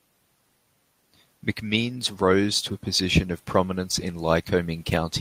McMeens rose to a position of prominence in Lycoming County.